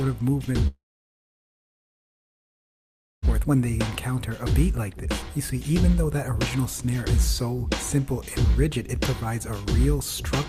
of movement forth when they encounter a beat like this. You see, even though that original snare is so simple and rigid, it provides a real structure